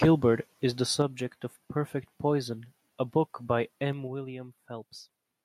Gilbert is the subject of "Perfect Poison", a book by M. William Phelps.